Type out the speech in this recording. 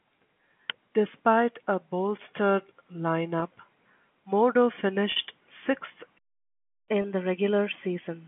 Despite a bolstered lineup, Modo finished sixth in the regular season.